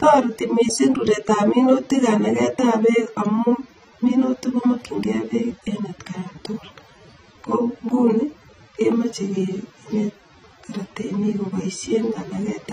Toreti missing ruret ab minutik kanaket ab bek amun minutik komokin gee peek en atgaan tukul ko kot Nguni komoche kineet temiik kopoishen kanaget